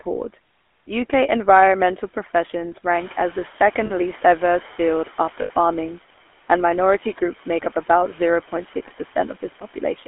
report, UK environmental professions rank as the second least diverse field after farming, and minority groups make up about 0.6% of this population.